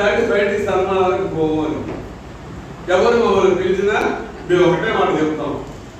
దాటి బయటికి సన్మానాలకు పోము అని ఎవరు మమ్మల్ని పిలిచినా మేము ఒకటే మాట చెప్తాం